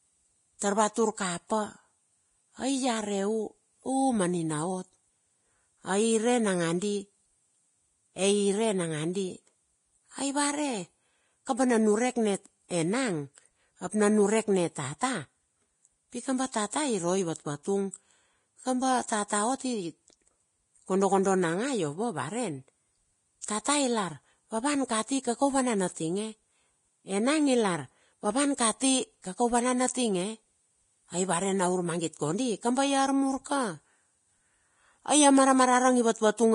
tar va tur kapa, ai ya re u. U manina ot, ai re nangandi, ai re nangandi. Ai va re kamba na niurek ne enang, ap na niurek ne tata, pikamba tata iro i vatvatung. Kamba tata ot ikondokondo na nga iova va ren. Tata i lar, va wan kati i kaka u vanan a tinge. Enang i lar, va wan kati kaka u vanan atinge. Ai va re na urmagit kondi, kamba i armur ka. Ai a mar- mararang i vatvatung